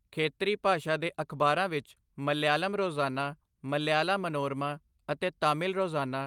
ਖੇਤਰੀ ਭਾਸ਼ਾ ਦੇ ਅਖ਼ਬਾਰਾਂ ਵਿੱਚ ਮਲਿਆਲਮ ਰੋਜ਼ਾਨਾ, ਮਲਿਆਲਾ ਮਨੋਰਮਾ ਅਤੇ ਤਾਮਿਲ ਰੋਜ਼ਾਨਾ,